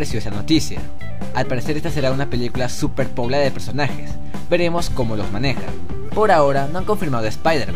pareció esa noticia? Al parecer esta será una película super poblada de personajes, veremos cómo los maneja. Por ahora no han confirmado Spider-Man,